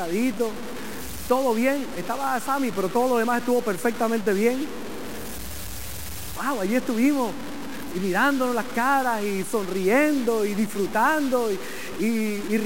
sentaditos. Todo bien, estaba Sami, pero todo lo demás estuvo perfectamente bien. Wow, allí estuvimos y mirándonos las caras y sonriendo y disfrutando y,